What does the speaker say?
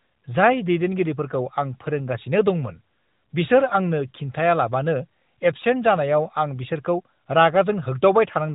जाय दैदेनगिरिफोरखौ आं फोरोंगासिनो दंमोन, बिसोर आंनो खिन्थायालाबानो एबसेन्ट जानायाव आं बिसोरखौ रागाजों होग्दावबाय थानांदोंमोन!